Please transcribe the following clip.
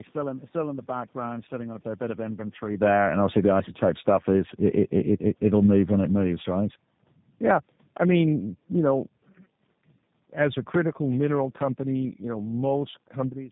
still in still in the background, sitting on a bit of inventory there, and obviously the isotope stuff is it, it, it, it'll move when it moves, right? Yeah, I mean, you know, as a critical mineral company, you know, most companies